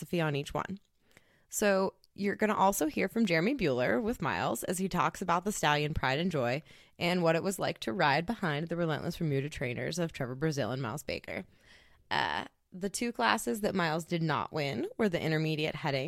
on each one. So you're going to also hear from Jeremy Buhler with Miles as he talks about the stallion Pride and Joy and what it was like to ride behind the relentless Remuda trainers of Trevor Brazile and Miles Baker. Uh, the two classes that Miles did not win were the intermediate heading,